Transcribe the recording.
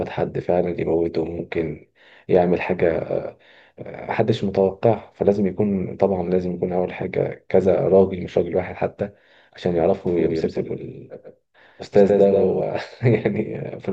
حد فعلا يموته ممكن يعمل حاجه محدش متوقعها فلازم يكون طبعا لازم يكون اول حاجه كذا راجل مش راجل واحد حتى عشان يعرفوا يمسكوا الاستاذ ده هو يعني في